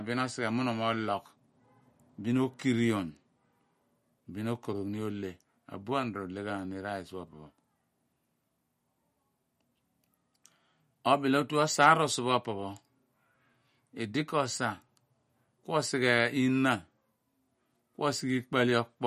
bin osighe munum ologh bin otirion bin okorogh ni ihle abuan ro le ghan ni rice pho opo pho obile otu osa arusu pho opo pho uli ko osa ku osighe ihna ka osighe ikpo ahle okpuy